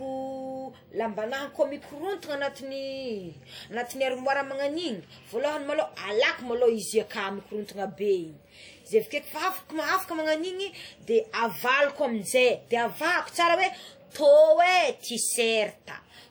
andaminako lambana koa mikorontagna anatigny anatigny armoara magnagn'igny voalohany maloha alako malo izy aka mikorontgna be igny ize avakeo afaka afaka magnagno igny de avaloko amizay de avahako tsara hoe to é tiserta